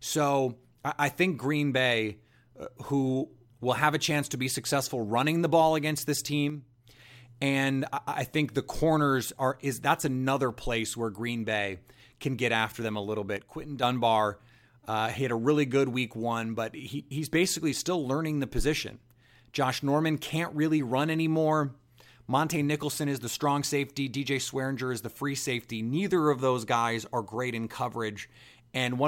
So I think Green Bay, uh, who will have a chance to be successful running the ball against this team, and I think the corners are is that's another place where Green Bay can get after them a little bit. Quinton Dunbar uh, he had a really good week one, but he, he's basically still learning the position. Josh Norman can't really run anymore. Montae Nicholson is the strong safety. DJ Swearinger is the free safety. Neither of those guys are great in coverage. And one